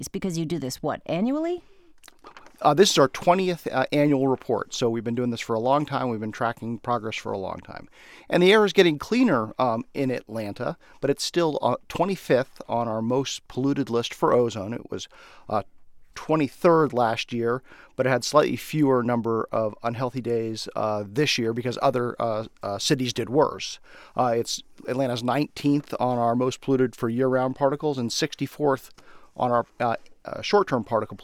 Because you do this, what, annually? Uh, this is our 20th uh, annual report, so we've been doing this for a long time. We've been tracking progress for a long time. And the air is getting cleaner um, in Atlanta, but it's still uh, 25th on our most polluted list for ozone. It was 23rd uh, last year, but it had slightly fewer number of unhealthy days uh, this year because other uh, uh, cities did worse. Uh, it's Atlanta's 19th on our most polluted for year-round particles and 64th on our uh, short term particle